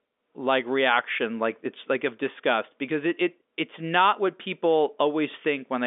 like reaction, like it's like of disgust because it, it it's not what people always think when they